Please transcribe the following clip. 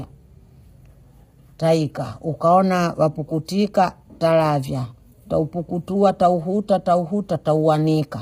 Taika. Ukaona wapukutika, utalavya. Taupukutua, tauhuta, tauhuta, tauwanika.